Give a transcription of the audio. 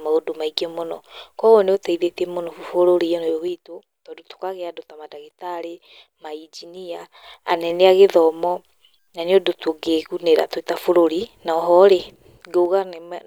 maũndũ maingĩ mũno, koguo nĩũteithĩie mũno bũrũri ũyũ witũ tondũ tũkagĩa na andũ ta mandagĩtarĩ, mainjinia, anene a gĩthomo, na nĩ ũndũ tũngĩgunĩra twi ta bũrũrú. Na o ho-rĩ nguga nĩ